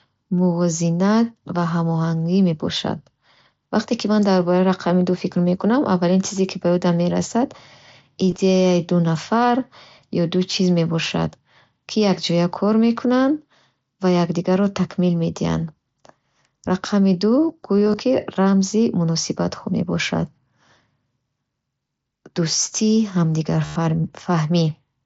мувозинат ва ҳамоҳангӣ мебошад. Вақте ки ман дар бораи рақами ду фикр мекунам, аввалин чизе, ки ба ёдам мерасад идеяи ду нафар ё ду чизе мебошад, ки якҷоя кор мекунанд ва якдигарро такмил медиҳанд. Рақами ду гӯё ки рамзи муносибатҳо мебошад. Дӯстӣ ва ҳамдигарфаҳмӣ.